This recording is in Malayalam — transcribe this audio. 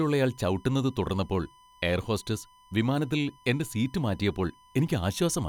പിന്നിലുള്ളയാൾ ചവിട്ടുന്നത് തുടർന്നപ്പോൾ എയർ ഹോസ്റ്റസ് വിമാനത്തിൽ എന്റെ സീറ്റ് മാറ്റിയപ്പോൾ എനിക്ക് ആശ്വാസമായി